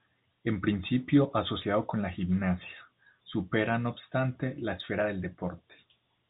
En principio asociado con la gimnasia, supera no obstante la esfera del deporte.